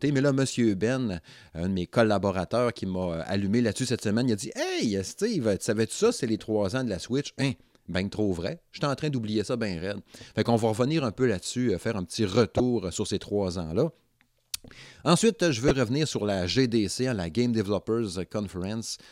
Mais là, Monsieur Ben, un de mes collaborateurs qui m'a allumé là-dessus cette semaine. Il a dit Hey, Steve, tu savais-tu ça? C'est les trois ans de la Switch. Hein? Ben, trop vrai. J'étais en train d'oublier ça, ben raide. Fait qu'on va revenir un peu là-dessus, euh, faire un petit retour sur ces trois ans-là. Ensuite, je veux revenir sur la GDC, hein, la Game Developers Conference,